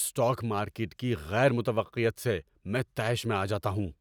Stock market کی غیر متوقعیت سے میں طیش میں آ جاتا ہوں!